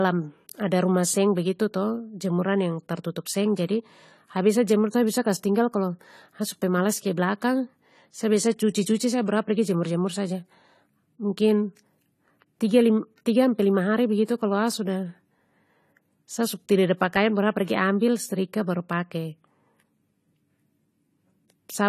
dalam, ada rumah seng begitu to jemuran yang tertutup seng jadi ha biasa jemur tu ha biasa kas tinggal kalo ha su pemalas ke blakang, sa biasa cuci cuci saja baru ap pergi jemur jemur saja, mungkin, tiga lim-tiga ampe lima hari begitu kalo ha sudah, sa su tida ada pakaian baru a pergi ambil strika baru pake. Sabun